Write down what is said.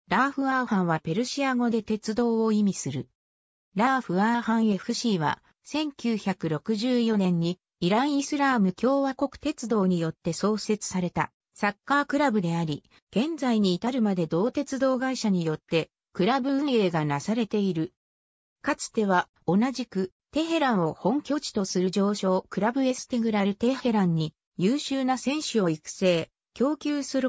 ラーフアーハンはペルシア語で鉄道を意味する。ラーフアーハン FC は、1964年に、イラン・イスラーム共和国鉄道によって創設された、サッカークラブであり、現在に至るまで同鉄道会社によって、クラブ運営がなされている。かつては、同じく、テヘランを本拠地とする上昇クラブエステグラルテヘランに優秀な選手を育成、供給する